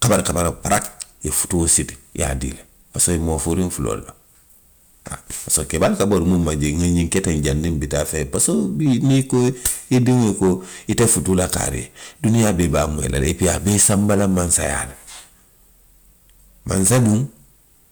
kabari kabari paraki, i ye futuo siti, i ye a dii i la. parisiko i moo fuuriŋ fuloolu loŋ. parisiko keebaalu ka bori muŋ ma jee, nŋa ňiŋ ke teŋ janniŋ i bi taa fee, parisiko bii niŋ i ko i diŋo ye ko ite futuu la kaarii ye, duniyaa bee be a moyi la le, epii a be i sanba la mansa yaa. Mansa duŋ.